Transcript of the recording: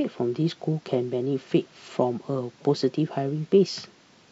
from these school can benefit from a positive hiring bias